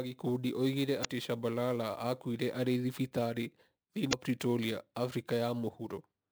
gĩkundi oigire atĩ Shabalala aakuire arĩ thibitarĩ thĩinĩ Pretoria, Abirika ya mũhuro.